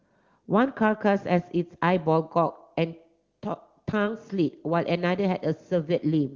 one carcass has its eyeball gorge and tongue slit while another had a severe limb